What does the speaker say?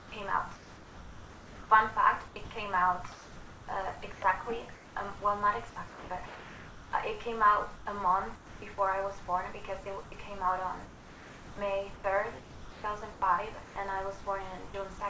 came out. Fun fact: it came out uh, exactly, um, well, not exactly, but uh, it came out a month before I was born because it, it came out on May 3rd, 2005, and I was born in June